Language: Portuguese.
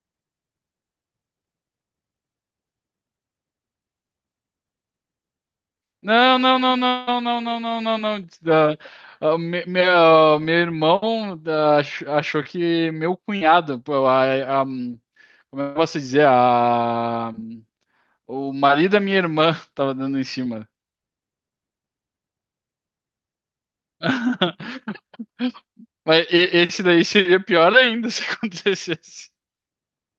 Não, não, não, não, não, não, não, não, não, não. Da- ah, me- me- ah, meu irmão da- ach- achou que meu cunhado, pô, a- a- como é que eu posso dizer? O marido da minha irmã tava dando em cima. Mas e- esse daí seria pior ainda se acontecesse.